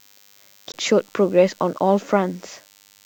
he that showed progress on all fronts